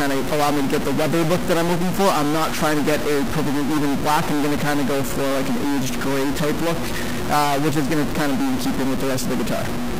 kind of allow me to get the weathered look that I'm looking for. I'm not trying to get a perfectly even black. I'm going to kind of go for like an aged gray type look, uh, which is going to kind of be in keeping with the rest of the guitar.